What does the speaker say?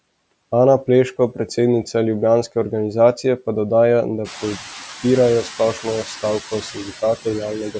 Ana Pleško, predsednica ljubljanske organizacije, pa dodaja, da podpirajo splošno stavko sindikatov javnega